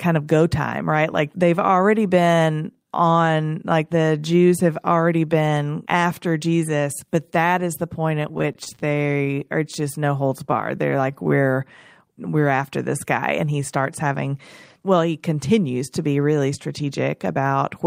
kind of go time, right? Like they've already been on like the Jews have already been after Jesus, but that is the point at which they are it's just no holds barred. They're like we're we're after this guy and he starts having well, he continues to be really strategic about